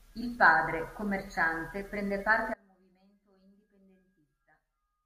Il padre, commerciante, prende parte